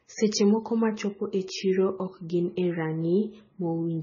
seche moko ma chopo ee chiro ok gin e ranginy mowinjore